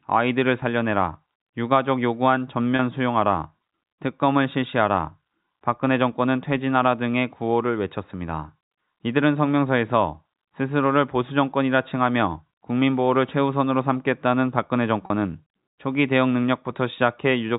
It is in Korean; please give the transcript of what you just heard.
아이들을 살려내라, 유가족 요구안 전면 수용하라, 특검을 실시하라, 박근혜 정권은 퇴진하라 등의 구호를 외쳤습니다. 이들은 성명서에서 스스로를 보수 정권이라 칭하며 국민 보호를 최우선으로 삼겠다는 박근혜 정권은 초기 대응 능력부터 시작해